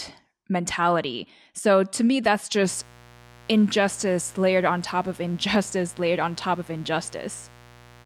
mentality. So to me, that's just injustice layered on top of injustice layered on top of injustice.